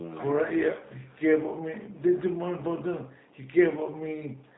correct ya he care about me that's the more important he care about me